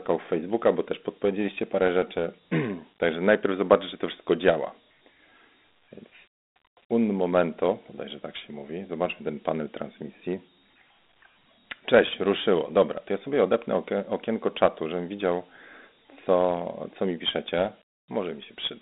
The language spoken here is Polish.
zerkał w Facebooka, bo też podpowiedzieliście parę rzeczy. Także najpierw zobaczę, czy to wszystko działa. Więc un momento, bodajże tak się mówi. Zobaczmy ten panel transmisji. Cześć, ruszyło. Dobra, to ja sobie odepnę okienko czatu, żebym widział co, co mi piszecie. Może mi się